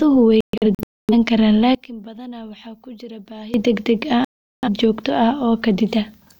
way kala duwanaan karaan, laakiin badanaa waxaa ku jira baahi degdeg ah joogto ah oo kaadida.